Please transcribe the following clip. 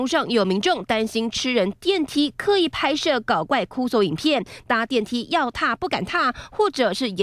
络上有民众担心吃人电梯，刻意拍摄搞怪哭诉影片。搭电梯要踏不敢踏，或者是沿